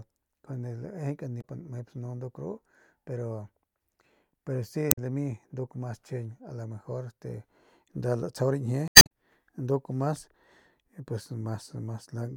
njuande laejekan tamep snu nduk ru pero pe si lami nduk mas chjijiñ a lo mejor este nda latsjau rañjie nduk mas pues mas mas